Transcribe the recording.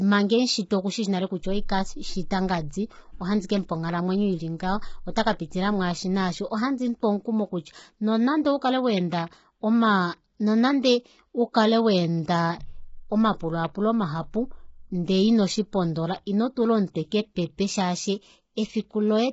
manga emushita okushishi ashike nale kutya ohandi kashita ngadi ohandi kemupa onghalamwenyo ilingaha otaka pitila mwaashi naash ohandimutu omukumo kutya nonande ukale waenda omaa nonande ukale waenda omapulaapulo mahapu ndee inoshipondola ino tula omutwe kepepe shaashi efiku loye